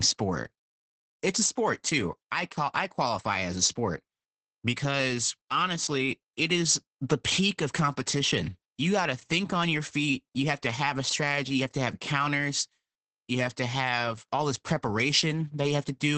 sport. It's a sport too. I call I qualify as a sport because honestly, it is the peak of competition. You got to think on your feet. You have to have a strategy. You have to have counters. You have to have all this preparation that you have to do.